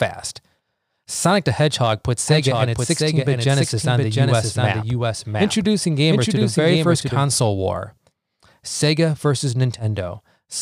fast. Sonic the Hedgehog put Sega and its 16 bit Genesis on the US map, introducing gamers to the very first console war Sega versus Nintendo,